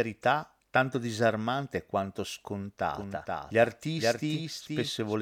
verità tanto disarmante quanto scontata. Gli artisti, spesso e